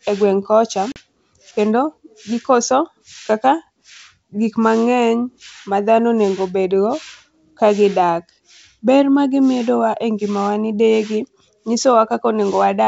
e gweng' kocha kendo gikoso kaka gik mang'eny ma dhano onego bed go ka gidak. Ber ma gimedo wa e ngimawa en ni deye gi nyiso wa kaka onego